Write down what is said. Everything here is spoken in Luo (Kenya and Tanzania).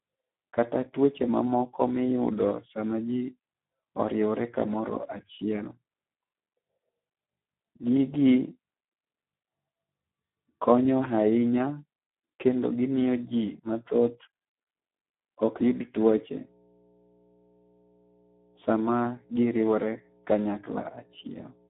kata tuoche ma moko mi iyudo sa ma ji oriwore ka mora chiel. Gigo konyo ainya kendo gi miyo ji ma thoth ok yud tuoche saa ma gi riwore kanyakla achiel.